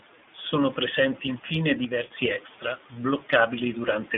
Sono presenti infine diversi extra, sbloccabili durante